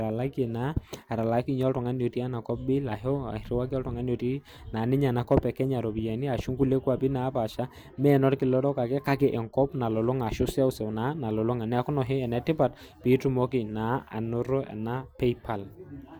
atalakie naa atalaakinyie oltungani otii enakop bill ,ashu airriwaki oltungani otii naa ninye enakop ekenya iropiyani ashu inkulie kwapi napaasha mee inolkila orok ake kake enkop nalulunga nalulunga ashu eseuseu naa nalulunga. Neeku inia oshi enetipat pee itumoki naa ainoto ena PayPal.